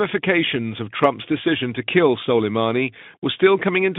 ramifications of Trump's decision to kill Soleimani were still coming into